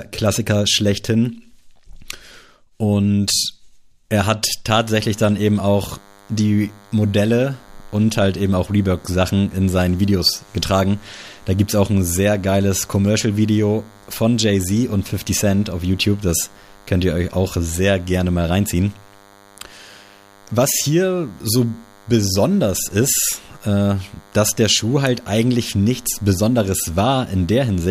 Klassiker schlechthin. Und er hat tatsächlich dann eben auch die Modelle und halt eben auch Reebok-Sachen in seinen Videos getragen. Da gibt es auch ein sehr geiles Commercial-Video von Jay-Z und 50 Cent auf YouTube. Das könnt ihr euch auch sehr gerne mal reinziehen. Was hier so besonders ist, äh, dass der Schuh halt eigentlich nichts Besonderes war in der Hinsicht.